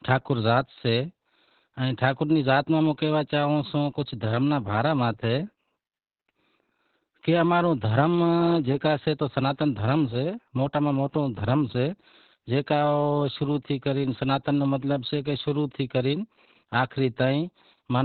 کچھی زبان سئے، ٹھاکر ذات سے، ٹھاکر ری ذات ماں موں کہوا چاہوں دھرم رے بارا ماتھی کہ امارو دھرم جیکو سئے سناتن دھرم سے، موٹاں ماں موٹو دھرم سئے، جیکا شروع تھی کری، سناتےن را مطلب شروع تھی کری آخری تائیں